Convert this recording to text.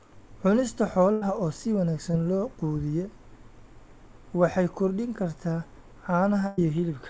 Cunista xoolaha oo si wanaagsan loo quudiyaa waxay kordhin kartaa caanaha iyo hilibka.